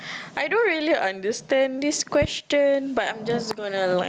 I don't really understand these question but I'm just gonna like